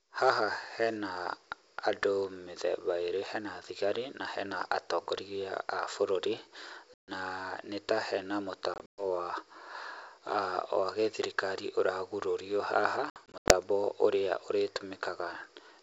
Haha he na andũ mĩthemba ĩrĩ, hena thigari na hena atongoria a bũrũri, na nĩta hena mũtambo wa, wa gĩthirikari ũragurũrio haha mũtambo ũrĩa ũrĩtũmikaga